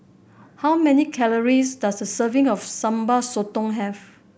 how many calories does a serving of Sambal Sotong have